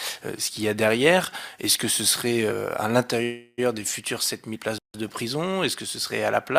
y a derrière. Est-ce que ce serait à l'intérieur des futures 7000 places de prison Est-ce que ce serait à la